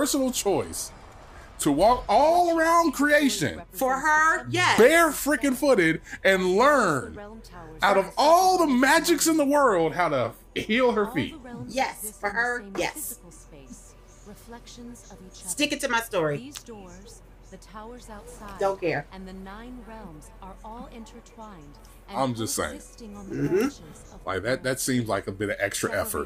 personal choice to walk all around creation for her, yes, bare freaking footed and learn out of all the magics in the world how to heal her feet. Yes, for her, yes. Space, Stick it to my story. These doors, the towers outside, don't care, and the nine realms are all intertwined. I'm just saying. Mm -hmm. Like that that seems like a bit of extra effort.